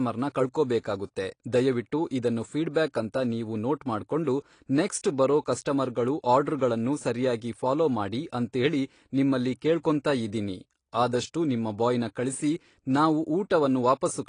ಕಸ್ಟಮರ್ನ ಕಳ್ಕೊಬೇಕಾಗುತ್ತೆ ದಯವಿಟ್ಟು ಇದನ್ನು ಫೀಡ್ಬ್ಯಾಕ್ ಅಂತ ನೀವು ನೋಟ್ ಮಾಡ್ಕೊಂಡು ನೆಕ್ಸ್ಟ್ ಬರೊ ಕಸ್ಟಮರ್ಗಳು ಆರ್ಡ್ರಗಳನ್ನು ಸರಿಯಾಗಿ ಫ಼ಾಲೋ ಮಾಡಿ ಅಂಥೇಳಿ ನಿಮ್ಮಲ್ಲಿ ಕೇಳ್ಕೋಂತಯಿದ್ದೀನಿ ಆದಷ್ಟು ನಿಮ್ಮ ಬಾಯ್ನ ಕಳಿಸಿ ನಾವು ಊಟವನ್ನು ವಾಪಾಸ್ಸು